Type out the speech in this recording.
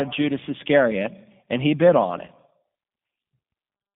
of Judas Iscariot, and he bit on it.